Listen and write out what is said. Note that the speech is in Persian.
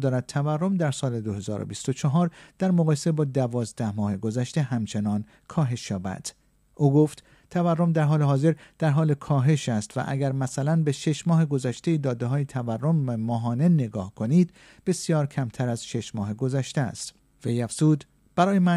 دارد تورم در سال 2024 در مقایسه با دوازده ماه گذشته همچنان کاهش یابد. او گفت تورم در حال حاضر در حال کاهش است و اگر مثلا به شش ماه گذشته داده های تورم ماهانه نگاه کنید بسیار کمتر از شش ماه گذشته است وی افزود برای من